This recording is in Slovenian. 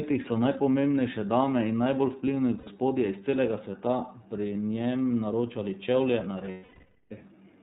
letih so najpomembnejše dame in najbolj vplivni gospodje iz celega sveta pri njem naročali čevlje, narejene meri.